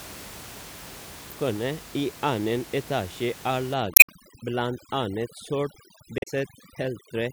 Kjøkkenet i annen etasje er laget blant annet sort, beiset heltre